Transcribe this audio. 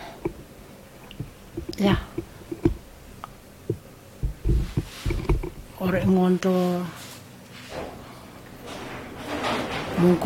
ya' ore ngonto mungkuma,